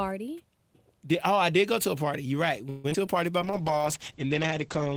party. Did, oh, I did go to a party. You're right. Went to a party by my boss, and then I had to come